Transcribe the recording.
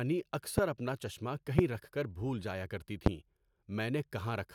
اکثر اپنا چشمہ کہیں رکھ کر بھول جایا کرتی تھیں، میں نے کہاں رکھا